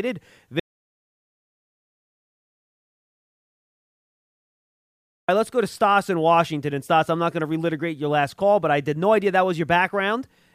Visit right, let's go to Stas in Washington. And Stas, I'm not going to relitigate your last call, but I did no idea that was your background,